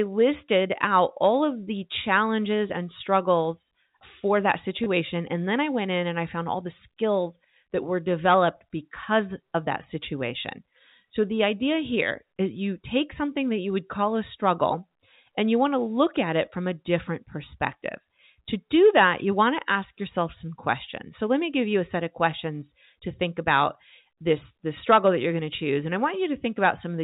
listed out all of the challenges and struggles for that situation. And then I went in and I found all the skills that were developed because of that situation. So, the idea here is you take something that you would call a struggle and you want to look at it from a different perspective. To do that, you want to ask yourself some questions. So let me give you a set of questions to think about this the struggle that you're going to choose and I want you to think about some of